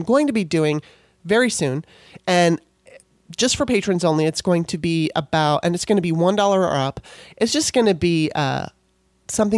going to be doing very soon. And just for patrons only, it's going to be about, and it's going to be $1 or up. It's just going to be uh, something